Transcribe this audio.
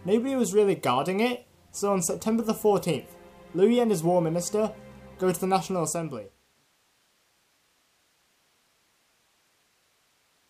nobody was really guarding it, so on September the 14th, Louis and his war minister go to the National Assembly and say, we're going to call the Flanders Regiment in to guard the palace.